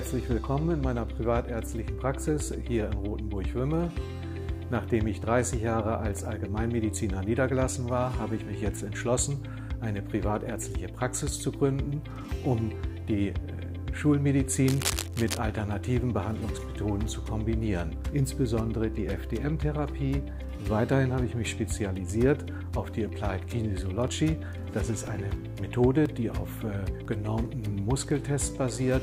Herzlich willkommen in meiner privatärztlichen Praxis hier in Rothenburg-Wümme. Nachdem ich 30 Jahre als Allgemeinmediziner niedergelassen war, habe ich mich jetzt entschlossen, eine privatärztliche Praxis zu gründen, um die äh, Schulmedizin mit alternativen Behandlungsmethoden zu kombinieren, insbesondere die FDM-Therapie. Weiterhin habe ich mich spezialisiert auf die Applied Kinesiology. Das ist eine Methode, die auf äh, genormten Muskeltests basiert,